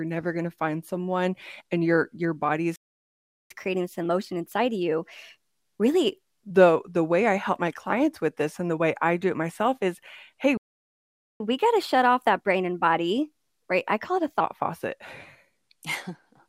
never going to find someone, and your your body is creating this emotion inside of you. Really, the the way I help my clients with this and the way I do it myself is, hey, we got to shut off that brain and body, right? I call it a thought faucet.